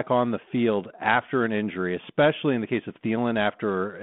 on the field after an injury, especially in the case of Thielen after an